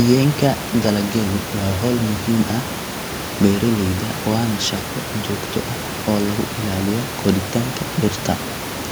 Biyaynka dalagyadu waa hawl muhiim u ah beeraleyda waana shaqo joogto ah oo lagu ilaaliyo koritaanka dhirta.